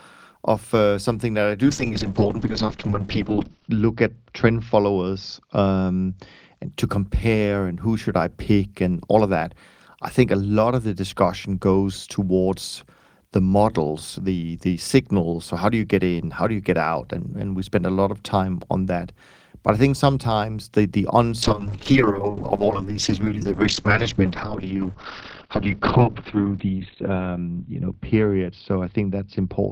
of uh, something that I do think is important because often when people look at trend followers um, and to compare and who should I pick and all of that, I think a lot of the discussion goes towards the models, the the signals. So how do you get in? How do you get out? And and we spend a lot of time on that. But I think sometimes the the unsung hero of all of this is really the risk management. How do you how do you cope through these um, you know periods? So I think that's important